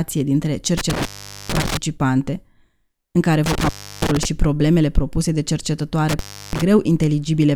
dintre cercetătoare participante, în care și problemele propuse de cercetătoare greu inteligibile